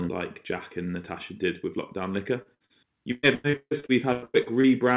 like Jack and Natasha did with Lockdown Liquor. You may have noticed we've had a quick rebrand